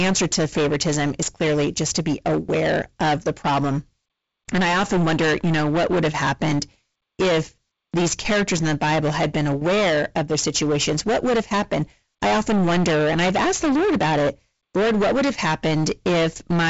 answer to favoritism is clearly just to be aware of the problem. And I often wonder, you know, what would have happened if these characters in the Bible had been aware of their situations, what would have happened? I often wonder, and I've asked the Lord about it Lord, what would have happened if my